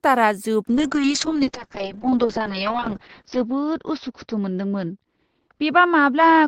सेन्टारआ जोबनो गैयै समनि थाखाय बन्द जानायाव आं जोबोद उसु खुथु मोनदोंमोन, बेबा माब्ला